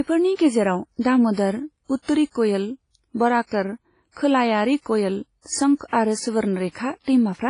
बेफोरनि गेजेराव दाम'दर, उत्तरी क'यल, बराकर, खोलायारि क'यल, शंख आरो सुवर्णरेखा दैमाफ्रा